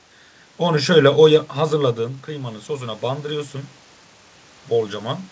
Onu şöyle o ya- hazırladığın kıymanın sosuna bandırıyorsun. Bolcaman.